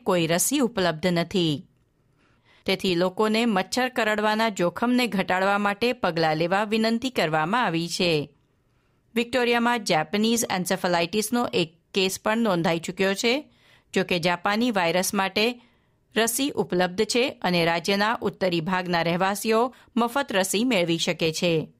કોઈ રસી ઉપલબ્ધ નથી તેથી લોકોને મચ્છર કરડવાના જોખમને ઘટાડવા માટે પગલાં લેવા વિનંતી કરવામાં આવી છે વિક્ટોરિયામાં જેપનીઝ એન્સેફલાઇટીસનો એક કેસ પણ નોંધાઈ ચૂક્યો છે જો કે જાપાની વાયરસ માટે રસી ઉપલબ્ધ છે અને રાજ્યના ઉત્તરી ભાગના રહેવાસીઓ મફત રસી મેળવી શકે છે